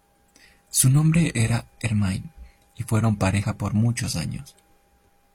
Su nombre era Hermine y fueron pareja por muchos años.